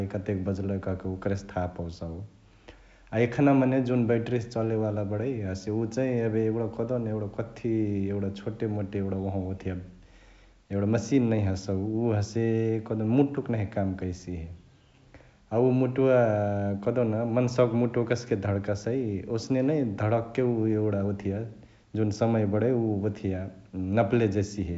कतेक बजलई कहके ओकरहिं से थाह पोउसउ । अ एखना जुन बैटृया से चले वाला बडै हसे उ चैं एबे एगुडा कहदेउन एगुडा कथी एगुडा छोटेमोटे एगुडा ओहंवा ओथिया एगुडा मसिन नहिया हसउ । उ हसे कहदिउ मुटुक नहिया काम करसिहे । अ उ मुटुवा कहदेउन मन्सवाक मुटुवा कस्के धडकसै ओसने नै धडकके उ एगुडा ओथिया जुन समय बडै उ ओथिया नपले जेसिहे